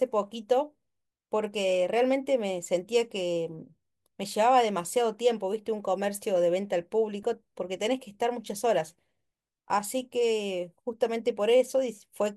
poquito porque realmente me sentía que mm, me llevaba demasiado tiempo, viste, un comercio de venta al público, porque tenés que estar muchas horas. Así que justamente por eso dis- fue